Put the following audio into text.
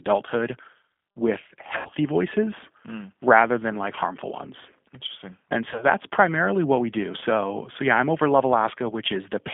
adulthood with healthy voices mm. rather than like harmful ones. Interesting. And so that's primarily what we do. So so yeah, I'm over Love Alaska, which is the